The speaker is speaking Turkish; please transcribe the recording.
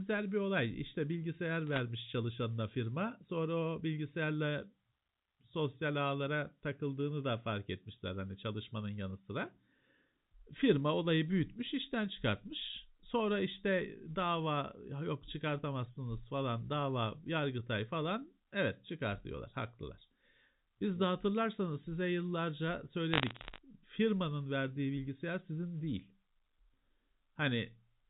benzer bir olay işte bilgisayar vermiş çalışanına firma sonra o bilgisayarla sosyal ağlara takıldığını da fark etmişler hani çalışmanın yanı sıra firma olayı büyütmüş işten çıkartmış. Sonra işte dava yok çıkartamazsınız falan dava yargıtay falan evet çıkartıyorlar haklılar. Biz de hatırlarsanız size yıllarca söyledik firmanın verdiği bilgisayar sizin değil. Hani